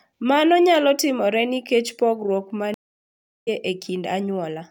Mano nyalo timore nikech pogruok ma e kind anyuola.